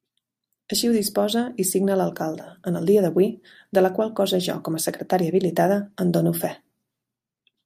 Així ho disposa i signa l'alcalde, en el dia d'avui, de la qual cosa jo, com a secretària habilitada, en dono fe.